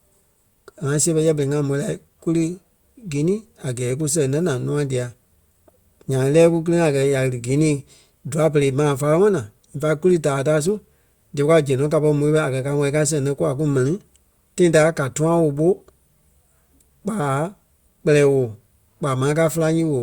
ŋa sɛbɛ yɛ berei ŋa mò lai kú li Guinea a gɛɛ kú sɛŋ lɛ́ naa nûa dia. Nyaŋ e lɛ́ɛ kú kili-ŋa a gɛɛ ya lí Guinea dûai-pere maa fáleŋɔɔ naa. In fact kú lí daai da su dífe pai zɛŋ nɔ ka pɔri môi kûa a kɛ̀ ka wɛli ka sɛŋ lɛ́ kûa kú mɛni. Tãi ta ka tũaŋ woo ɓó kpaa kpɛlɛɛ woo kpaa máŋ ka Fulaŋí woo